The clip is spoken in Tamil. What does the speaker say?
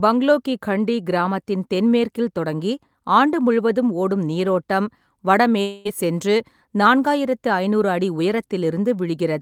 பங்க்லோ கி கண்டி கிராமத்தின் தென்மேற்கில் தொடங்கி ஆண்டு முழுவதும் ஓடும் நீரோட்டம், வடமேற்கே சென்று நான்காயிரத்து ஐநூறு அடி உயரத்திலிருந்து விழுகிறது.